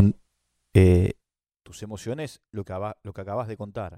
eh, tus emociones lo que, acabas de contar.